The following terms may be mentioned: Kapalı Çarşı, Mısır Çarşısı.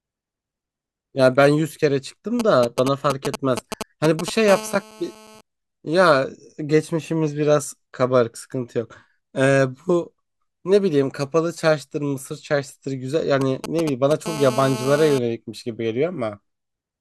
Yani ben yüz kere çıktım da bana fark etmez. Hani bu şey yapsak bir... ya geçmişimiz biraz kabarık sıkıntı yok. Ee, bu ne bileyim kapalı çarşıdır Mısır çarşıdır güzel yani ne bileyim bana çok yabancılara yönelikmiş gibi geliyor ama.